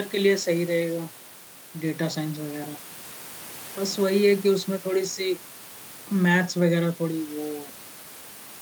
के लिए सही रहेगा डेटा साइंस वगैरह बस वही है कि उसमें थोड़ी सी मैथ्स वगैरह थोड़ी वो